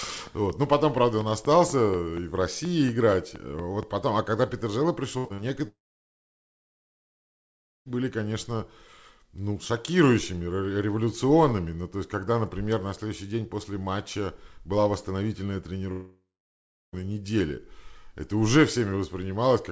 Вот. Ну, потом, правда, он остался и в России играть. Вот потом, а когда Петр Жила пришел, то некоторые были, конечно, ну, шокирующими, революционными. Ну, то есть, когда, например, на следующий день после матча была восстановительная тренировка, на неделе, это уже всеми воспринималось как